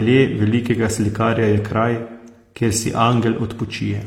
velikega slikarja je kraj, kjer si angel odpočije.